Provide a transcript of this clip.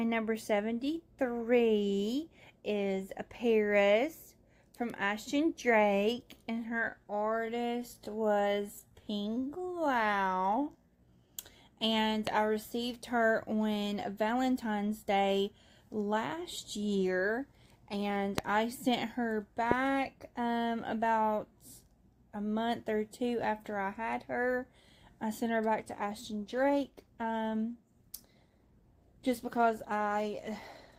And number 73 is a Paris from Ashton Drake, and her artist was Ping Lau. And I received her on Valentine's Day last year, and I sent her back um, about a month or two after I had her. I sent her back to Ashton Drake um, just because I